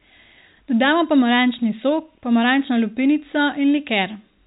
Dodamo pomarančni sok, pomarančno lupinico in liker.